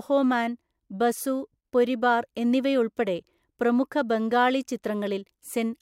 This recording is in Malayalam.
ബോഹോമാൻ, ബസു പൊരിബാർ എന്നിവയുൾപ്പെടെ പ്രമുഖ ബംഗാളി ചിത്രങ്ങളിൽ സെൻ